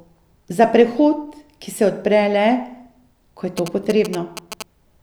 Za prehod, ki se odpre le, ko je to potrebno?